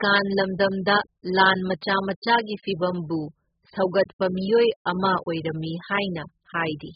ꯂꯝꯗꯝꯗ ꯂꯥꯟ ꯃꯆꯥ ꯃꯆꯥꯒꯤ ꯐꯤꯚꯝꯕꯨ ꯁꯧꯒꯠꯄ ꯃꯤꯑꯣꯏ ꯑꯃ ꯑꯣꯏꯔꯝꯃꯤ ꯍꯥꯏꯅ ꯍꯥꯏꯔꯤ꯫